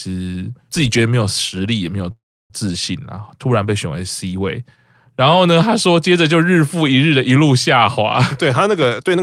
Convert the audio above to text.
实自己觉得没有实力，也没有自信啊。突然被选为 C 位，然后呢，他说接着就日复一日的一路下滑。对他那个对那